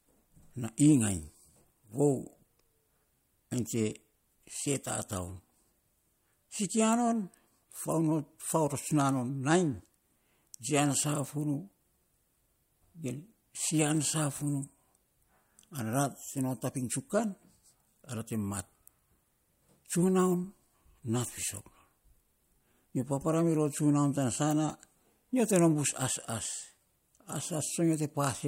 na igain vou ainy te se tataune sikia non faonots nanon nainy tsian na safunuu ge sian safunuu ana ra te notap iny tsukan ara te mat tsunaun nat fisok non, nyo papara mirou e tsunanun tana sana nyo te nom bus asas, asas tsoinyo te pasen